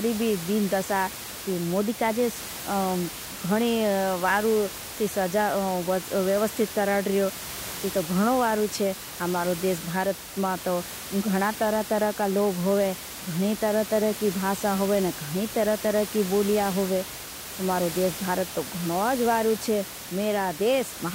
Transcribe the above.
भी दिन दसा ती। मोधी काजेस गणो वारू ती सजा वेवस्तित कराड रियो। ती तो गणो वारू छे हमारो देश भारत मां तो गणा तरा। तरा का लोग होगे गणी तरा तरा की भासा होगे हमारो। देश भारत तो गणो आज वारू छे मेरा देश